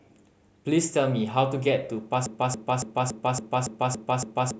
please tell me how to get to Pasir